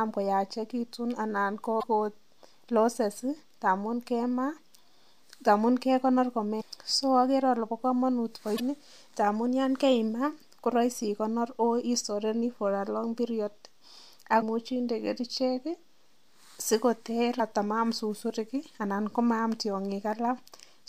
koyachekitun anan ko koon loses kemaa ndamun kekonor ko so okere olee bo komonut boishoni ndamun yaan keima koroisi ikonor oo isoreni for a long period ak imuchi inde kerichek sikoter oot amaam susurik anan ko maam tiongik alaak,